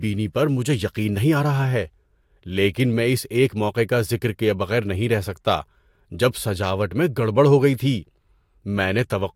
بینی پر مجھے یقین نہیں آ رہا ہے، لیکن میں اس ایک موقع کا ذکر کیے بغیر نہیں رہ سکتا جب سجاوٹ میں گڑبڑ ہو گئی تھی۔ میں نے توقع